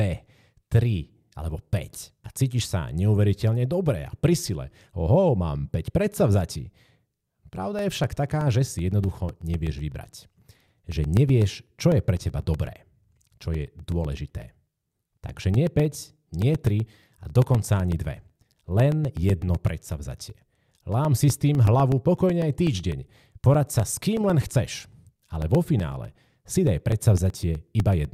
tri alebo 5 a cítiš sa neuveriteľne dobre a pri sile. Oho, mám 5 predsavzatí. Pravda je však taká, že si jednoducho nevieš vybrať. Že nevieš, čo je pre teba dobré, čo je dôležité. Takže nie 5, nie 3 a dokonca ani 2. Len jedno predsavzatie. Lám si s tým hlavu pokojne aj týždeň. Porad sa s kým len chceš. Ale vo finále si daj predsavzatie iba jedno.